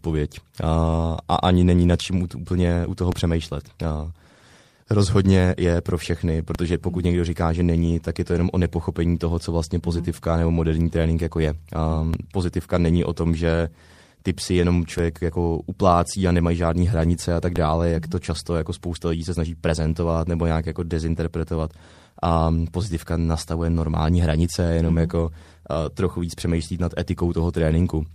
odpověď a, a ani není nad čím úplně u toho přemýšlet. A rozhodně je pro všechny, protože pokud někdo říká, že není, tak je to jenom o nepochopení toho, co vlastně mhm. pozitivka nebo moderní trénink jako je. A pozitivka není o tom, že ty psy jenom člověk jako uplácí a nemají žádné hranice a tak dále, jak mhm. to často jako spousta lidí se snaží prezentovat nebo nějak jako dezinterpretovat a pozitivka nastavuje normální hranice, jenom mm-hmm. jako uh, trochu víc přemýšlet nad etikou toho tréninku. Uh,